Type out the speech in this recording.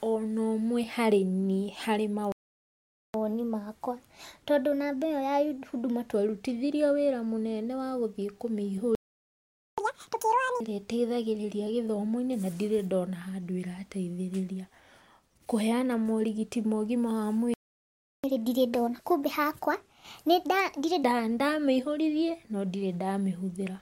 ona ũmwe harĩ niĩ harĩ mawoni makwa, tondũ namba ĩyo ya Huduma twarutithirio wĩra mũnene wa gũthiĩ kũmĩihũria, tũkĩrwo nĩrĩteithagĩrĩria gĩthomo-inĩ na ndirĩ ndona handũ ĩrateithĩrĩria kũheana morigiti ma ũgima wa mwĩrĩ ndirĩndona kumbe hakwa nĩndamĩihũririe no ndirĩ ndamĩhũthĩra.